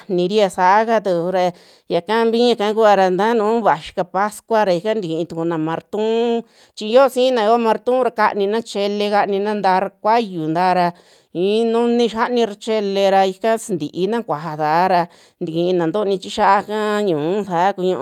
niyaniri a sakatu ra, yaka mia ika kuara tanu vaxi ka pascua ra ika tikintukuna martuun chi yoo sina yoo martun ra kanina chele kania tarra kuayu tara i'in nuni xianira chele ra ika sintiina kuja saara tikina ntoni chixaka ñúu saa kuñuna